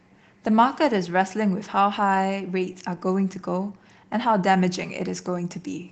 the market is wrestling with how high rates are going to go and how damaging it is going to be